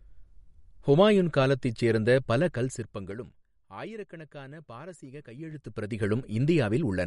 ஹுமாயூன் காலத்தைச் சேர்ந்த பல கல் சிற்பங்களும் ஆயிரக்கணக்கான பாரசீக கையெழுத்துப் பிரதிகளும் இந்தியாவில் உள்ளன.